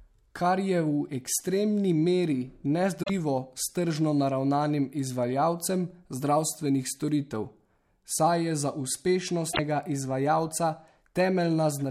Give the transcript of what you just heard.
Kar je v ekstremni meri nezdružljivo s tržno naravnanim izvajalcem zdravstvenih storitev, saj je za uspešnost tržnega izvajalca temeljna